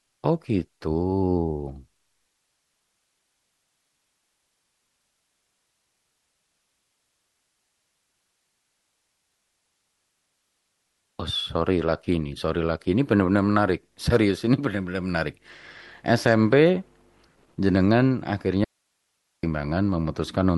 Oh, gitu. Oh, sorry lagi ini, sorry lagi ini benar-benar menarik. Serius ini benar-benar menarik. SMP jenengan akhirnya pertimbangan memutuskan